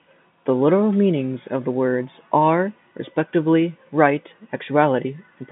The literal meanings of the words, are, respectively, "Right", "actuality" and